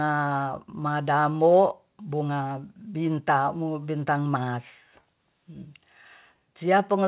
madambo bunga bintang mas ciapa